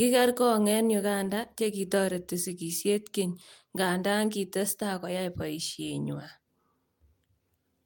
ker kong� eng Uganda che kitareeti sigisiet keny, nganta kitestaa koyai boisyeenywaan